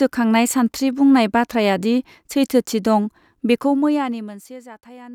गोसोखांनाय सानस्त्रि बुंनाय बाथ्रायादि सैथोथि दं बेखौ मैयानि मोनसे जाथायानो